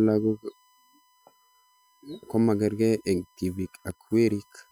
lakok komakarkei eng' tipik ak werik